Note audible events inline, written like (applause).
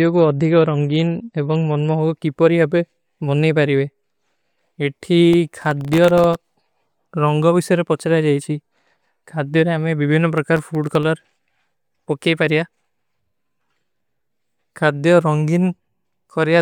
କୋ ଅଧିକା ରଂଗୀନ ଏବଂଗ ମନମା ହୋଗା କି ପରୀ ଆପେ ମନ ନହୀଂ ପାରୀବେ। ଇଠୀ ଖାଦ୍ଯୋ ରୋ ରଂଗା ଵିସେରେ ପଚ୍ଚରା ଜାଈଚୀ। ଖାଦ୍ଯୋ ନେ ଆମେଂ ଵିଭୀନା ପରକାର ଫୂଡ କଲର ପକେ ପାରିଯା। (hesitation) ଖାଦ୍ଯୋ ରଂଗୀନ କରିଯା